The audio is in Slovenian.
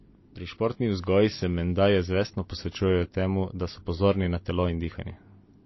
Pri športni vzgoji se menda ja zavestno posvečajo temu, da so pozorni na telo in dihanje!